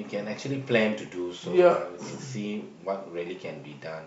can actually plan to do so lah we can see what really can be done